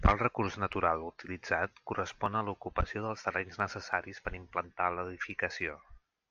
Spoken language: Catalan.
recurs natural utilitzat correspon a l'ocupació dels terrenys necessaris per implantar l'edificació.